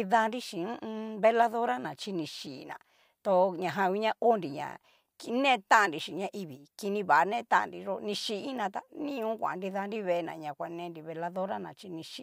nidanri xhín ho o on. veladora na nixhina, to ñajan ngu ña onrina na netan nri xhin ñaivii kini vá ne tannri yó ni xhíi iin ná ta nion koan nidanri veena ña kolei veladora ná chi ni